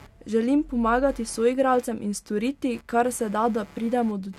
Želim pomagati soigralcem in storiti, kar se da, da pridemo do